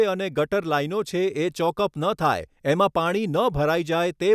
અને ગટર લાઇનો છે એ ચૉકઅપ ન થાય એમાં પાણી ન ભરાઈ જાય તે